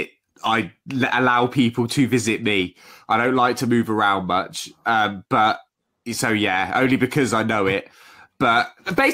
I allow people to visit me. I don't like to move around much. Um, but so yeah, only because I know it. But